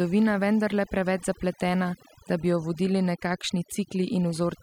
zgodovina vendarle preveč zapletena, da bi jo vodili nekakšni cikli in vzorci?